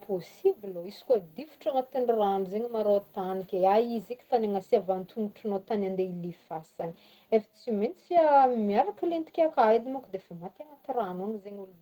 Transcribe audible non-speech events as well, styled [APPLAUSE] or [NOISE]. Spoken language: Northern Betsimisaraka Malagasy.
possible, izy koa difitry agnatin'ny ragno zegny ma rô tany ke aiza eky tany anasivàgna'tongotrognao tany ande hilifasagny efa tsy maintsy [HESITATION] miaraky lentiky aka edy môko de fa maty agnaty ragno agny zegny olo